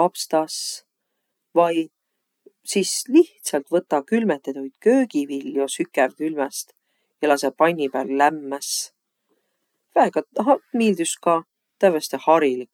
Vai sis lihtsält võtaq külmetedüid köögiviljo sükävkülmäst ja lasõq panni pääl lämmäs. Väega miildüs ka tävveste harilik